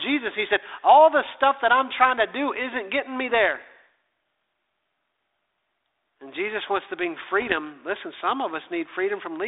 Jesus. He said, All the stuff that I'm trying to do isn't getting me there. And Jesus wants to bring freedom. Listen, some of us need freedom from